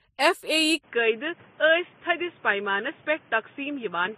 F A یِک قٲیدٕ ٲسۍ تٔھدِس پَیمانَس پٮ۪ٹھ تقسیٖم یِوان